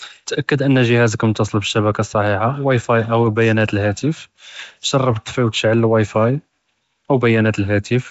תאַכּד אנה ג׳האזכ מתצל ב־אלשׁבּכּה א־ציהיה wifi או ביאנת אלהאתף, ג׳רב תטפי ו תשעל אל-wifi או ביאנת אלהאתף,